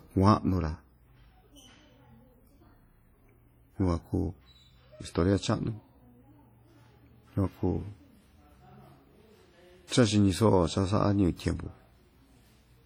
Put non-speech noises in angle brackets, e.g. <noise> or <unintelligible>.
sakua'nu‑ra yukuan kuu historia cha'nu <unintelligible> kuu cha‑chiñiso'o cha‑sa'a ñɨvɨ tyempu